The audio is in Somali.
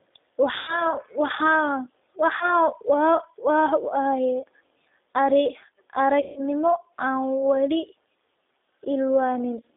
, waxaan waye aragnimo an weli